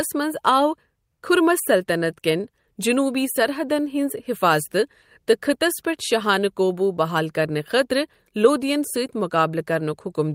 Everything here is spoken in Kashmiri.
ہس منٛز آو خُرَمس سلطَنت کِین جنوٗبی سرحَدن ہِنٛزِ حِفاظتہِ تہٕ خٕطس پٮ۪ٹھ شاہانہٕ قوبوٗ بحال کرنہٕ خٲطرٕ لودِھیَن سۭتۍ مٗقابلہٕ كرنٗک حٗكم